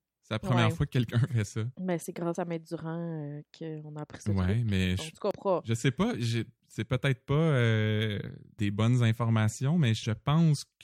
c'est la première fois que quelqu'un fait ça. Mais c'est grâce à Maître Durand euh, qu'on a appris ça. Ouais, mais je, Je sais pas, c'est peut-être pas euh, des bonnes informations, mais je pense